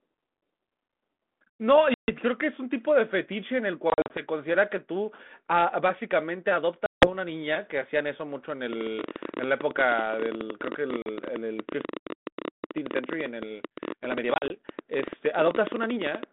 No, y, creo que es un tipo de fetiche en el cual se considera que tú ah, básicamente adoptas una niña, que hacían eso mucho en el, en la época del, creo que el, en el fifteenth century, en el, en la medieval, este, adoptas una niña